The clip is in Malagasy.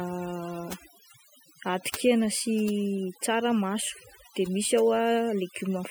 atikena sy tsaramaso, de misy ao ah legioma